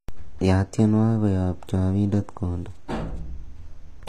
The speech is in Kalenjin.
yaat tienwogik koyob chopindet konde